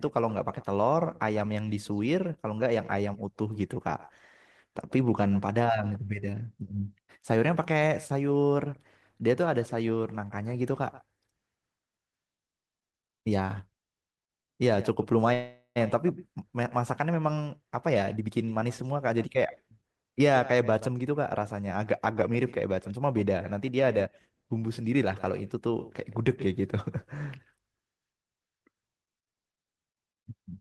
tuh kalau nggak pakai telur, ayam yang disuir, kalau nggak yang ayam utuh gitu kak. tapi bukan Padang itu beda. Mm. Sayurnya pakai sayur dia tuh ada sayur nangkanya gitu Kak. Ya, ya cukup lumayan. Tapi me- masakannya memang apa ya dibikin manis semua Kak. Jadi kayak ya kayak bacem gitu Kak rasanya. Agak agak mirip kayak bacem cuma beda. Nanti dia ada bumbu sendiri lah kalau itu tuh kayak gudeg kayak gitu.